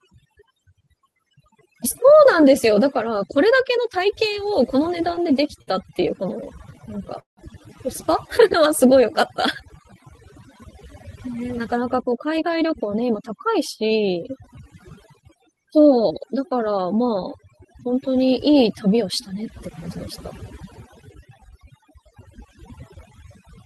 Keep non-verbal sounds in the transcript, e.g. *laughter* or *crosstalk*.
そうなんですよ。だから、これだけの体験をこの値段でできたっていう、この、なんか、コスパ *laughs* はすごい良かった。ね、なかなかこう、海外旅行ね、今高いし、そう、だからまあ、本当にいい旅をしたねって感じでした。